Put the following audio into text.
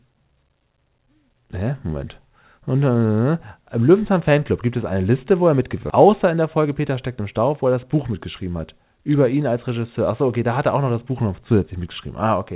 Hä? Moment. Und, äh, Im Löwenzahn Fanclub gibt es eine Liste, wo er mitgewirkt Außer in der Folge Peter steckt im Stau, wo er das Buch mitgeschrieben hat. Über ihn als Regisseur. Achso, okay, da hat er auch noch das Buch noch zusätzlich mitgeschrieben. Ah, okay.